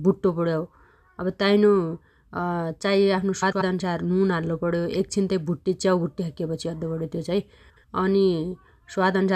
भुट्टु पण्यो । अब ताइनो चाइया आफ्नो स्वादअन्सार नुन हाल्लो पण्यो एकछीन तै च्याउ भुट्टिसक्केपछि अद्दो पण्यो त्यो चाइ । अनि स्वादअन्सारको